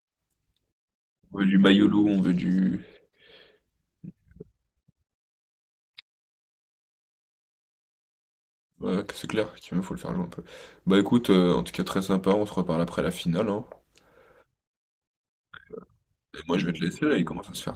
On veut du Mayolo, on veut du. Ouais, que c'est clair qu'il me faut le faire jouer un peu. Bah écoute, euh, en tout cas très sympa, on se reparle après la finale, hein. Et moi je vais te laisser là, il commence à se faire